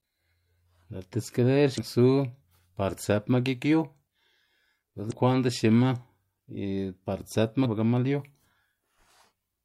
Lë' ti skaler su par tsepma gik yu, bi'ltsa bekwa'n dzexima y par tsetma giabagama lyu.